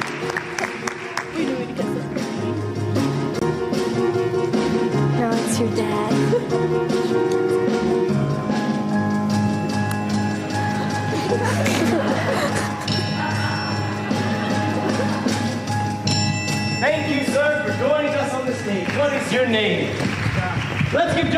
Dad. Thank you, sir, for joining us on the stage. What is your name? Let's give